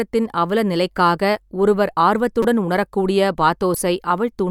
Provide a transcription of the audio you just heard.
அவலநிலைக்காக ஒருவர் ஆர்வத்துடன் உணரக்கூடிய பாத்தோஸை அவள்